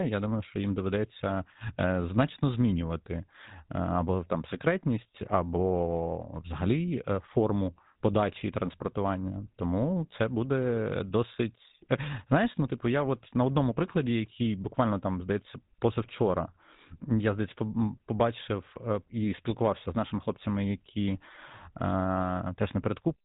я думаю, що їм доведеться е, значно змінювати е, або там секретність, або взагалі е, форму подачі і транспортування. Тому це буде досить. Е, знаєш, ну типу, я от на одному прикладі, який буквально там здається позавчора, я здається, побачив е, і спілкувався з нашими хлопцями, які е, теж напередку